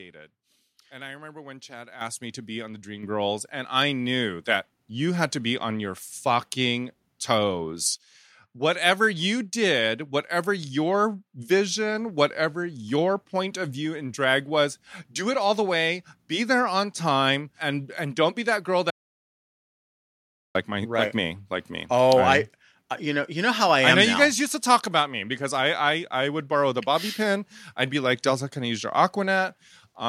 And I remember when Chad asked me to be on the Dream Girls, and I knew that you had to be on your fucking toes whatever you did, whatever your vision, whatever your point of view in drag was, do it all the way, be there on time, and and don't be that girl that like my right. like me, like me. Oh, right? I uh, you know, you know how I am. I know now. you guys used to talk about me because I, I I would borrow the bobby pin. I'd be like, Delta, can I use your Aquanet?